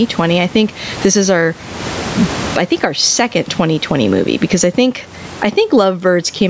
2020. I think this is our, I think our second 2020 movie because I think I think Lovebirds came